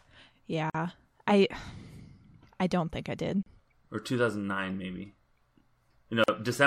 Yeah. I I don't think I did. Or 2009 maybe. You know, December